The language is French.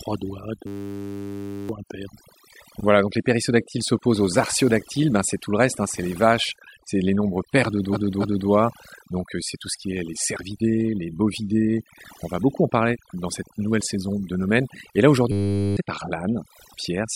trois doigts, donc un impair. Voilà, donc les périssodactyles s'opposent aux arciodactyles, ben c'est tout le reste, hein, c'est les vaches, c'est les nombreux paires de doigts, donc c'est tout ce qui est les cervidés, les bovidés, on va beaucoup en parler dans cette nouvelle saison de Nomen, et là aujourd'hui par l'âne, Pierre, si